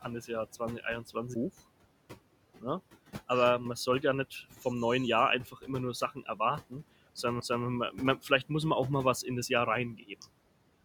an das Jahr 2021 hoch. Ne? Aber man sollte ja nicht vom neuen Jahr einfach immer nur Sachen erwarten, sondern man, man, vielleicht muss man auch mal was in das Jahr reingeben.